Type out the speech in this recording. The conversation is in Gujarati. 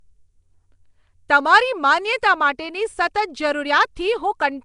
તમારી માન્યતા માટેની સતત જરૂરિયાતથી હું